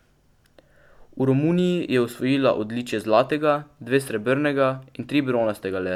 V Romuniji je osvojila odličje zlatega, dve srebrnega in tri bronastega